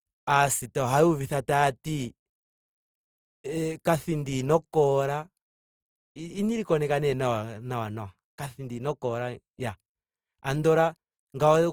aasita ohaa uvitha taati eee kathindi ino koola. inandi li koneka nee nawa nawa. kathindi ino koola iyaa andola ngawo